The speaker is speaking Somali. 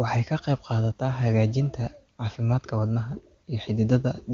Waxay ka qaybqaadataa hagaajinta caafimaadka wadnaha iyo xididdada